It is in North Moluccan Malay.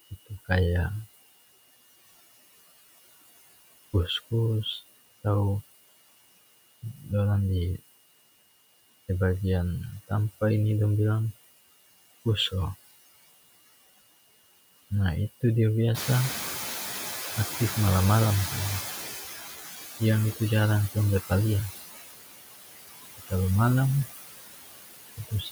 itu kaya kus-kus atau dorang di sebagian tampa ini dong bilang kuso nah itu dia biasa aktif malam-malam saja yang itu jarang tong dapalia tapi kalu malam itu